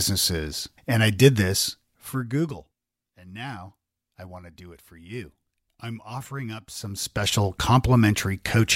businesses? And I did this for Google. And now I want to do it for you. I'm offering up some special complimentary coaching